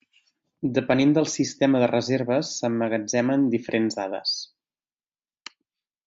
Depenent del sistema de reserves s'emmagatzemen diferents dades.